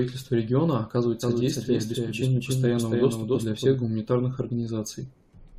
правительства региона оказывать содействие обеспечению постоянного доступа для всех гуманитарных организаций.